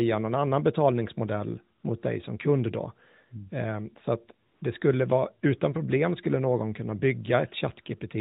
via någon annan betalningsmodell mot dig som kund då. Mm. Eh, så att det skulle vara, utan problem skulle någon kunna bygga ett ChatGPT